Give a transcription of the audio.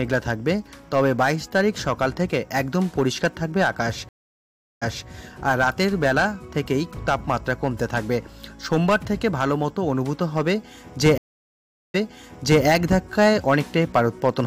মেঘলা থাকবে তবে বাইশ তারিখ সকাল থেকে একদম পরিষ্কার থাকবে আকাশ আর রাতের বেলা থেকেই তাপমাত্রা কমতে থাকবে সোমবার থেকে ভালো মতো অনুভূত হবে যে এক ধাক্কায় অনেকটাই পারোৎপতন